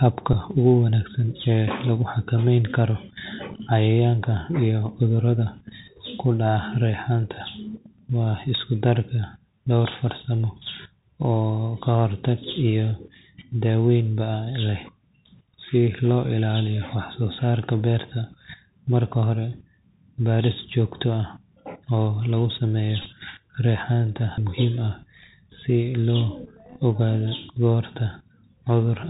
Habka ugu wanaagsan ee lagu xakameyn karo cayayaanka iyo cudurrada ku dhaca reexaanta waa isku darka dhowr farsamo oo ka hortag iyo daaweynba leh si loo ilaaliyo waxsoosaarka beerta. Marka hore, baaris joogto ah oo lagu sameeyo reexaanta ayaa muhiim ah si loo ogaado goorta cudur